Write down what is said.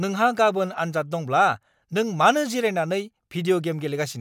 नोंहा गाबोन आनजाद दंब्ला नों मानो जिरायनानै भिदिय'गेम गेलेगासिनो?